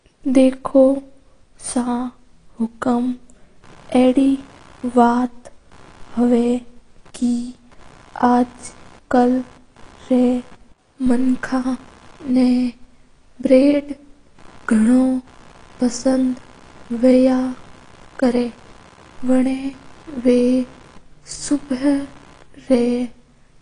देखो सा हुकूम आजकल माणका ने बरड़ गाणो पसंद हुय करया बा ब्रेड ने सुबह रा